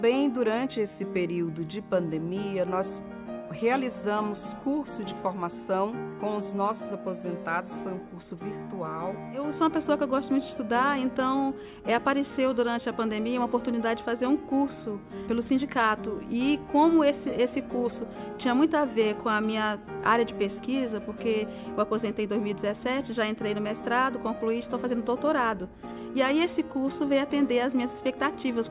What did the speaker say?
durante esse período de pandemia, nós realizamos curso de formação com os nossos aposentados, foi um curso virtual. Eu sou uma pessoa que gosta gosto muito de estudar, então é, apareceu durante a pandemia uma oportunidade de fazer um curso pelo sindicato. E como esse, esse curso tinha muito a ver com a minha área de pesquisa, porque eu aposentei em 2017, já entrei no mestrado, concluí, estou fazendo doutorado. E aí esse curso veio atender às minhas expectativas,